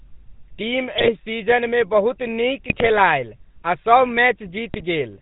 Team एहि सीजनमे बहुत नीक खेलायल आ सभ मैच जीति गेल।